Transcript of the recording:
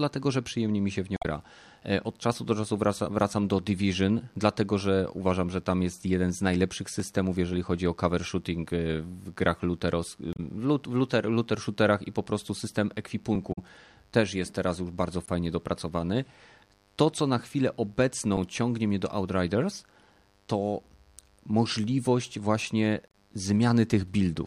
dlatego, że przyjemnie mi się w nią gra. E, od czasu do czasu wracam do Division, dlatego, że uważam, że tam jest jeden z najlepszych systemów, jeżeli chodzi o cover shooting e, w grach luteros, e, w luter, luter shooterach i po prostu system ekwipunku też jest teraz już bardzo fajnie dopracowany. To, co na chwilę obecną ciągnie mnie do Outriders, to możliwość właśnie zmiany tych buildów